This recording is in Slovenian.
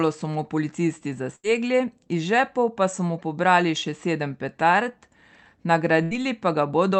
so mu policisti zasegli, iz žepov pa so mu pobrali še sedem petard, nagradili pa ga bodo